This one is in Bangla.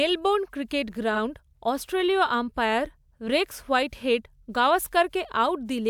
মেলবোর্ন ক্রিকেট গ্রাউন্ড অস্ট্রেলীয় আম্পায়ার রেক্স হোয়াইটহেড গাওস্করকে আউট দিলে